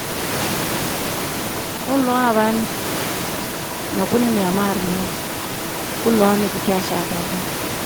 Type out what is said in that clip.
ɓoh nlogham a bani na kunni nya marinewo kin logh ni ghi kyah shagarda